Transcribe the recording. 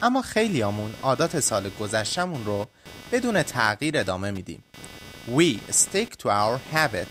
اما خیلیامون عادات سال گذشتمون رو بدون تغییر ادامه میدیم. We stick to our habits.